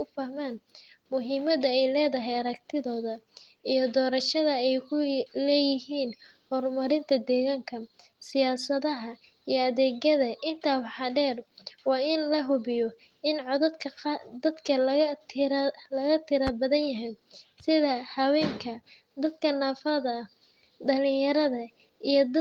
u fahmaan muhiimadda ay leedahay aragtidooda iyo doorashada ay ku leeyihiin horumarinta deegaanka, siyaasadda, iyo adeegyada. Intaa waxaa dheer, waa in la hubiyaa in codadka dadka laga tirada badan yahay, sida haweenka, dadka naafada ah, dhalinyarada, iyo